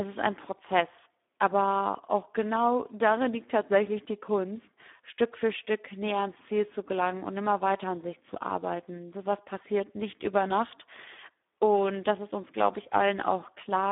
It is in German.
Es ist ein Prozess. Aber auch genau darin liegt tatsächlich die Kunst, Stück für Stück näher ans Ziel zu gelangen und immer weiter an sich zu arbeiten. Sowas passiert nicht über Nacht. Und das ist uns, glaube ich, allen auch klar,